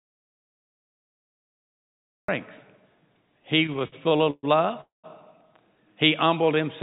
strength? He was full of love, he humbled